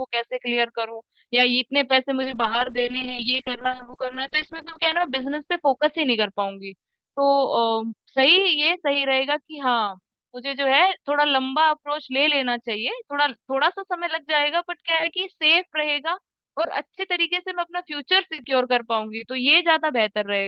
कैसे क्लियर करूँ या ये इतने पैसे मुझे बाहर देने हैं ये करना है वो करना है तो इसमें तो क्या है ना मैं बिजनेस पे फोकस ही नहीं कर पाऊंगी तो आ, सही ये सही रहेगा कि हाँ मुझे जो है थोड़ा लंबा अप्रोच ले लेना चाहिए थोड़ा थोड़ा सा समय लग जाएगा बट क्या है कि सेफ रहेगा और अच्छे तरीके से मैं अपना फ्यूचर सिक्योर कर पाऊंगी तो ये ज्यादा बेहतर रहेगा